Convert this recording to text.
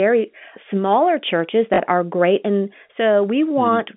very smaller churches that are great. And so we hmm. want mm.